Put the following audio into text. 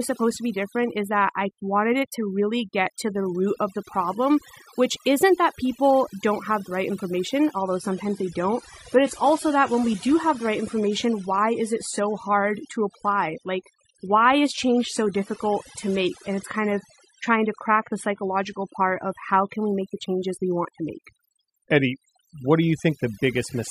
is supposed to be different is that I wanted it to really get to the root of the problem, which isn't that people don't have the right information, although sometimes they don't, but it's also that when we do have the right information, why is it so hard to apply? Like, why is change so difficult to make? And it's kind of trying to crack the psychological part of how can we make the changes we want to make. Eddie, what do you think the biggest